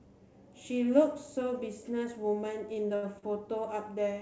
she look so business woman in the photo up there